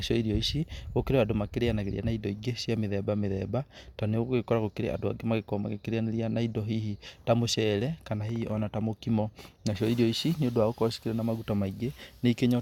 Nacio irio ici gũkĩrĩ andũ makĩrĩanagĩria na indo ingĩ cia mĩthemba mĩthemba, ta nĩ ũgagĩkora gũkĩrĩ andũ angĩ nĩ magĩkoragwo makĩrĩanĩria na indo hihi ta mũcere kana hihi ta mũkimo. Nacio irio ici nĩ ũndũ wa gũkorwo ciĩna maguta maingĩ nĩ ikĩnyotagia